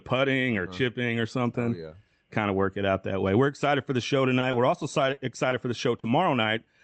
at putting or uh, chipping or something. Oh, yeah. Kind of work it out that way. We're excited for the show tonight. We're also si- excited for the show tomorrow night,